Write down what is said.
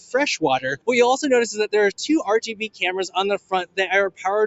fresh water. What you'll also notice is that there are two RGB cameras on the front that are powered